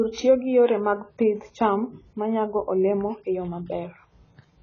tiyo gi yore mag pidh cham ma nyago olemo e yo maber.